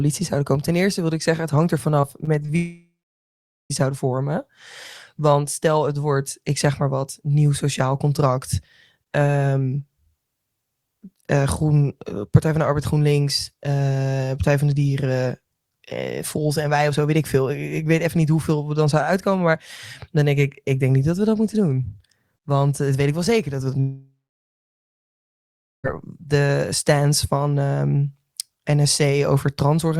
coalitie zouden komen. Ten eerste wil ik zeggen, het hangt er vanaf met wie zouden vormen. Want stel het wordt, ik zeg maar wat, nieuw sociaal contract. Ehm, eh, groen, eh, Partij van de Arbeid GroenLinks, uh, Partij van de Dieren, Vols en wij of zo, weet ik veel. Ik, weet even niet hoeveel we dan zouden uitkomen. Maar dan denk ik, ik denk niet dat we dat moeten doen. Want het weet ik wel zeker dat we dat niet naar de stance van um, ehm, NSC over transzorg en